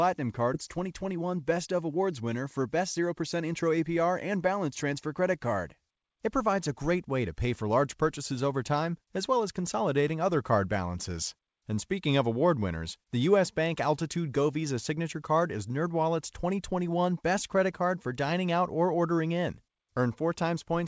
Platinum Card 2021 Best of Awards winner for Best 0% Intro APR and Balance Transfer Credit Card. It provides a great way to pay for large purchases over time, as well as consolidating other card balances. And speaking of award winners, the U.S. Bank Altitude Go Visa Signature Card is NerdWallet's 2021 Best Credit Card for dining out or ordering in. Earn four times points